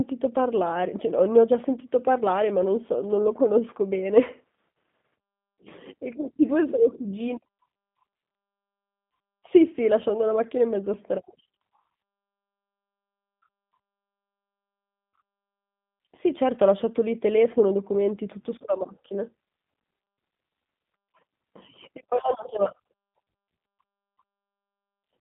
sentito parlare, cioè no, ne ho già sentito parlare, ma non so, non lo conosco bene. E questi due sono cugini. Sì, sì, lasciando la macchina in mezza strada. Sì, certo, ho lasciato lì telefono, documenti, tutto sulla macchina. E poi l'hanno chiamato.